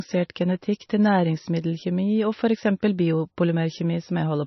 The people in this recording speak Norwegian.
avansert genetikk til næringsmiddelkjemi og for eksempel biopolymerkjemi, som jeg holder